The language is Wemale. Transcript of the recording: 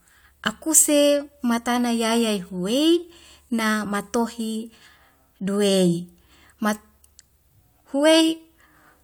akuse matana yayai huwei na matohi duwei mat huwei